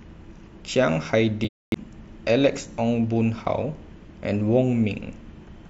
Chiang Hai Ding Alex Ong Boon Hau and Wong Ming